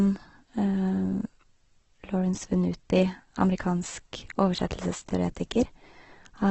Lawrence Venuti, amerikansk oversettelsesteoretiker,